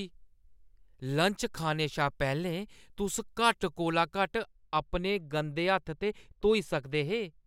Lunch खाने शा पैह्‌लें तुस घट्ट कोला घट्ट अपने गंदे हत्थ ते धोई सकदे हे।